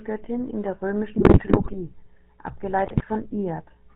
Mondgöttin in der römischen Mythologie, abgeleitet von lat.